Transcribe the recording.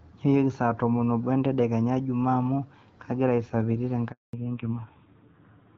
nyooyieeki saa tomon oobo entedekenya jumaa amu kangira aisapiri tenkari enkima